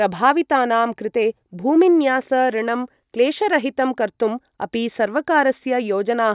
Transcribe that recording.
प्रभावितानां कृते भूमिन्यास ऋणं क्लेशरहितं कर्तुम् अपि सर्वकारस्य योजनाः